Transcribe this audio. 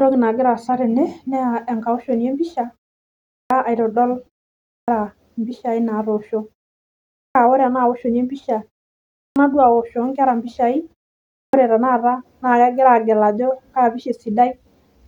entoki nagira sasa naa enkaoshoni empisha, aitodol nkera mpishai naatosho, etumoki aategel ajo kaa pisha esidai naa